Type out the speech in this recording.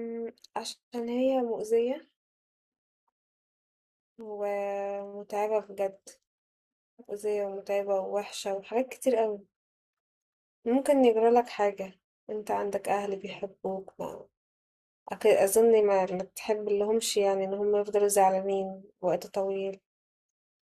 مم، عشان هي مؤذية ومتعبة بجد مؤذية ومتعبة ووحشة وحاجات كتير قوي ممكن يجرى لك حاجة انت عندك اهل بيحبوك ما أك- اظن ما ما بتحب لهمش يعني ان هم يفضلوا زعلانين وقت طويل